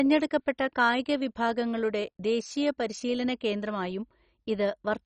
തിരഞ്ഞെടുക്കപ്പെട്ട കായിക വിഭാഗങ്ങളുടെ ദേശീയ പരിശീലന കേന്ദ്രമായും ഇത്